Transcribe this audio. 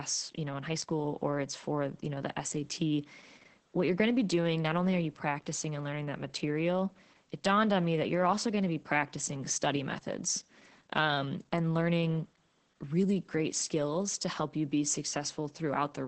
class, you know in high school, or it's for you know the SAT, what you're going to be doing not only are you practicing and learning that material, it dawned on me that you're also going to be practicing study methods um, and learning really great skills to help you be successful throughout the